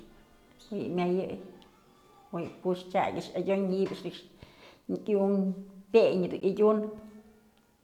ji'i yë myay yëy ko'o yë po'ox tyak a'ax adyun ji'ib a'ax nëkxë i'unkë pyeñ dun adyum.